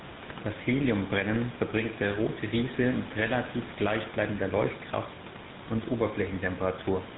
Das Heliumbrennen verbringt der Rote Riese mit relativ gleichbleibender Leuchtkraft und Oberflächentemperatur.